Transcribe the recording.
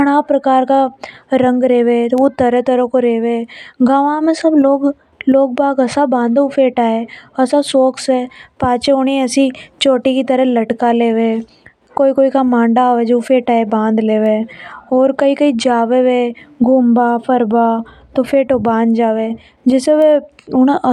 घणा प्रकार का रंग रेवे। गावा में सब लोग घणा शोक से बन्दे पीछे चोटी की तरह लटका लेवे। कोई कोई की शादी होवे तब भी इन्हें ही बआ दे। आसा का लोग